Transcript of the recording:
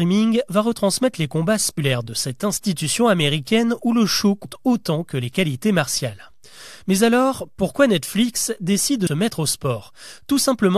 streaming va retransmettre les combats spectaculaires de cette institution américaine où le show compte autant que les qualités martiales. Mais alors, pourquoi Netflix décide se mettre au sport Tout simplement